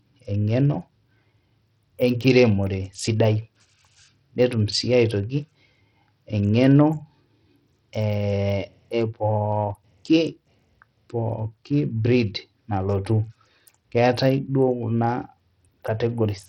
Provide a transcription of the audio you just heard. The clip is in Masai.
eng'eno enekiremore sidai, netum sii aitoki eng'eno ee pooki breed nalotu keetae duoo kuna categories